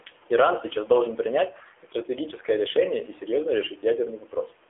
Иран сейчас должен принять стратегическое решение и серьезно решить ядерный вопрос.